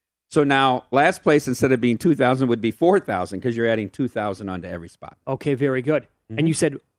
So now, last place instead of being two thousand would be four thousand because you're adding two thousand onto every spot. Okay, very good. Mm-hmm. And you mm-hmm. said